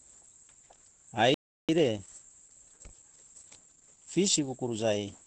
aire fisi wu kurujae